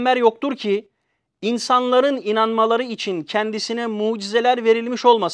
yoktur ki insanların inanmaları için kendisine mucizeler verilmiş olmasın.